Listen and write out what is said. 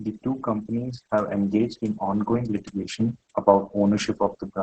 The two companies have engaged in ongoing litigation about ownership of the brand.